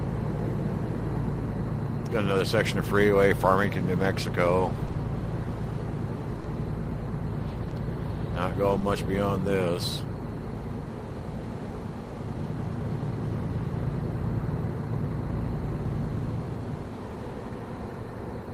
Got another section of freeway, Farmington, New Mexico. go much beyond this.